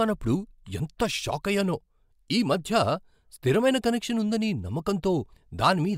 కానప్పుడు ఎంత షాకయ్యానో. ఈ మధ్య స్థిరమైన కనెక్షన్ ఉందని నమ్మకంతో దాని మీద